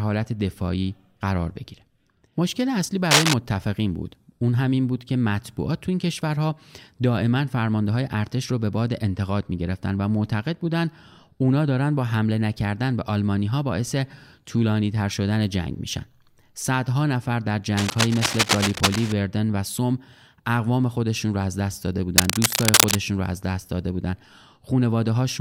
حالت دفاعی قرار بگیره مشکل اصلی برای متفقین بود اون همین بود که مطبوعات تو این کشورها دائما فرمانده های ارتش رو به باد انتقاد می گرفتن و معتقد بودند اونا دارن با حمله نکردن به آلمانی ها باعث طولانی تر شدن جنگ میشن صدها نفر در جنگ هایی مثل گالیپولی، وردن و سوم اقوام خودشون رو از دست داده بودن دوستای خودشون رو از دست داده بودن خونواده هاشون